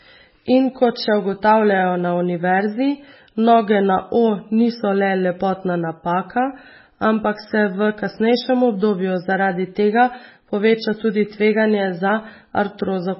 In kot še ugotavljajo na univerzi, noge na O niso le lepotna napaka, ampak se v kasnejšem obdobju zaradi tega poveča tudi tveganje za artrozo